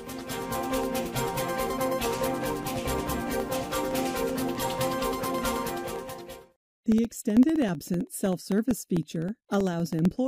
The Extended Absence self service feature allows